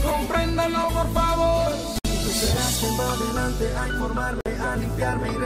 va adelante a informarme, a limpiarme y